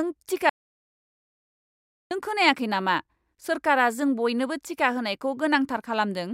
टिका नों खोनायाखै नामा सोरखारा जों बयनोबो टिका होनायखौ गोनांथार खालामदों!